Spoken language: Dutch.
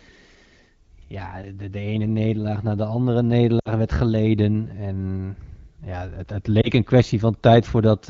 ja, de, de ene nederlaag naar de andere nederlaag werd geleden. En ja, het, het leek een kwestie van tijd voordat,